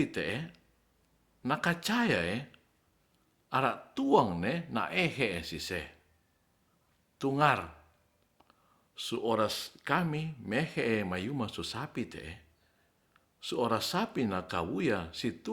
Sapite' makacae ara tuangne naehe e siseh, tungar su ores ikami mehe'e mayuma su sapi te'e mayumasu sapi te'e su oras sapi nakauia situang